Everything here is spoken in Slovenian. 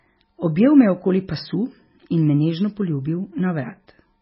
Objel me je okoli pasu in me nežno poljubil na vrat.